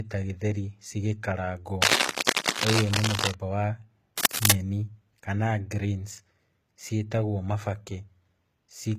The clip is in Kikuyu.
tagĩtheri cigĩkaragwo. Ũyũ nĩ mũthemba wa nyeni, kana greens, ciĩtagwo mabakĩ,